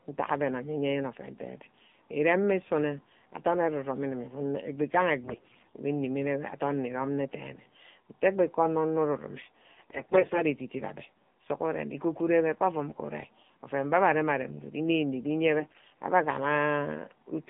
abe nna yeyene oven deyne irem mmusune adorn ero'rome dubi vun nne egbi gaha egbi wor nnimeha adorn ni rome nne denne. nte kpa kubo onor onor urume. ekpe nsort edidict abe sughuren igod'goro mbe ke ovum mme ure oven mmebe arem înem înem íyebe abe agam uti